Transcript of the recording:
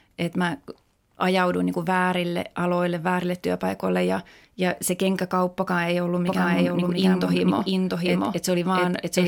että mä ajauduin niin kuin väärille aloille, väärille työpaikoille ja, ja se kenkäkauppakaan ei ollut mikään mun niin kuin intohimo. Et, et se oli vaan ehkä